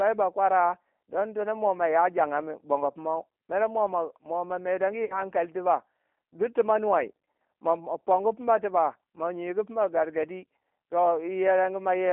yiba kwara digin tono mo ma yu jagon bonyo pumau mo ma fangu fina tiba ma nyegu fina gargadi